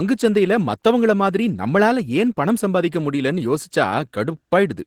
பங்குச்சந்தையில மத்தவங்களமாதிரி நம்மளால ஏன் பணம் சம்பாதிக்க முடியலன்னு யோசிச்சா கடுப்பாயிடுது.